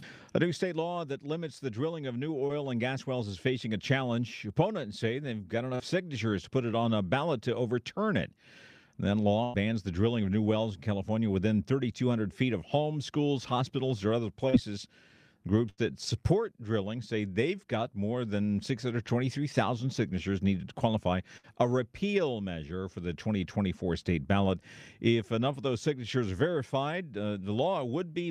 A new state law that limits the drilling of new oil and gas wells is facing a challenge. Opponents say they've got enough signatures to put it on a ballot to overturn it. Then law bans the drilling of new wells in California within 3,200 feet of homes, schools, hospitals, or other places. Groups that support drilling say they've got more than 623,000 signatures needed to qualify a repeal measure for the 2024 state ballot. If enough of those signatures are verified, uh, the law would be